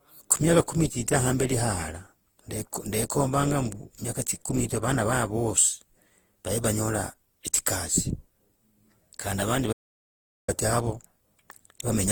kumiaka kumi chizaa hambeli yahala, nekombanga kumiaka kumi vana va vosi vave vanyola etsikari kandi vandi vave tsyavo ni vamenya